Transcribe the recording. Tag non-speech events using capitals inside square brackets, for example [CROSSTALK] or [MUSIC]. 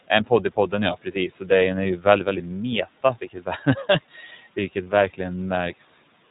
En podd i podden, ja precis. Så den är ju väldigt, väldigt meta, vilket, [LAUGHS] vilket verkligen märks